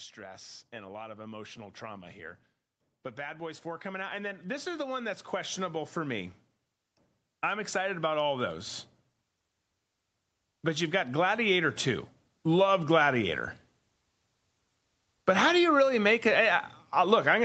stress and a lot of emotional trauma here. But Bad Boys 4 coming out. And then this is the one that's questionable for me. I'm excited about all those. But you've got Gladiator 2. Love Gladiator. But how do you really make it? I, I, look, I'm going